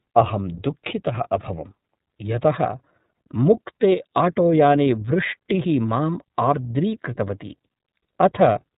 अहं दुःखितः अभवं यतः मुक्ते आटोयाने वृष्टिः माम् आर्द्रीकृतवती, अथ